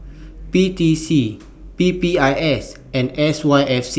P T C P P I S and S Y F